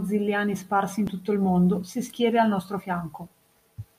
Mozilliani sparsi in tutto il mondo si schieri al nostro fianco.